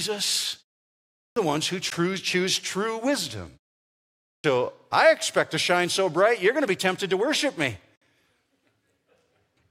Jesus, the ones who choose, choose true wisdom. So I expect to shine so bright, you're going to be tempted to worship me.